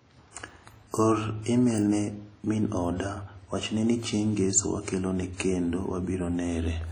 Or imel ne min oda wachne ni chieng' ng'eso wakelone kendo wabiro nere.